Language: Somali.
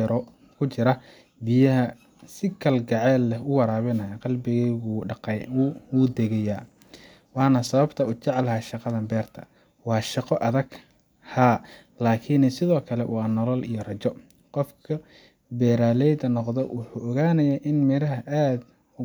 beero ku jira, biyaha si kalgacal leh u waraabinaya, qalbigaygu wuu degayaa. Waana sababta aan u jecelahay shaqada beerta. Waa shaqo adag, haa, laakiin sidoo kale waa nolol iyo rajo. Qofkii beeraley noqda wuu ogyahay in miraha aad